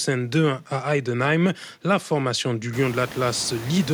2-1 à Heidenheim. La formation du Lion de l'Atlas, leader